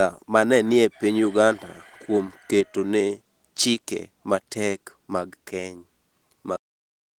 ma ne ni e piny Uganda kuom ketone chike matek mag